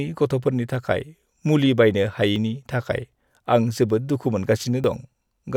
गथ'फोरनि थाखाय मुलि बायनो हायैनि थाखाय आं जोबोद दुखु मोनगासिनो दं।